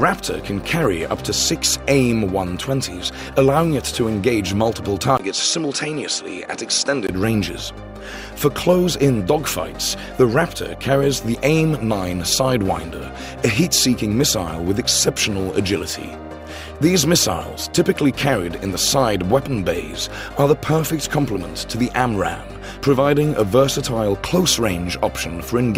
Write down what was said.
Raptor can carry up to six AIM-120s, allowing it to engage multiple targets simultaneously at extended ranges. For close in dogfights, the Raptor carries the AIM 9 Sidewinder, a heat seeking missile with exceptional agility. These missiles, typically carried in the side weapon bays, are the perfect complement to the AMRAAM, providing a versatile close range option for